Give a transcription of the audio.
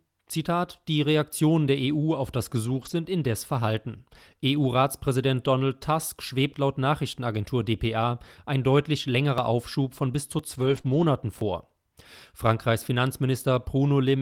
Zitat, die Reaktionen der EU auf das Gesuch sind indes verhalten. EU-Ratspräsident Donald Tusk schwebt laut Nachrichtenagentur dpa ein deutlich längerer Aufschub von bis zu zwölf Monaten vor. Frankreichs Finanzminister Bruno Le Maire